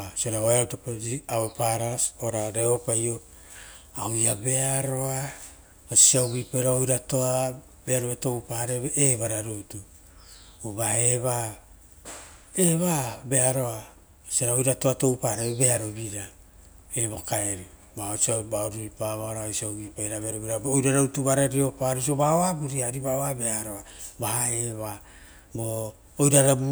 vearo vira osora oearovu tapo, ora reopaio aueia vearoa ososa uvuipa ra oirato veavovira toupareve, vo oirara